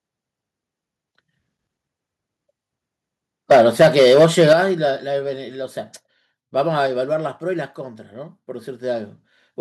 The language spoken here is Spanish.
Claro, o sea que vos llegás y la, la- la- o sea, vamos a evaluar las pros y las contras, ¿no? Por decirte algo.